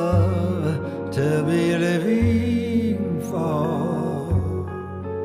love to be living for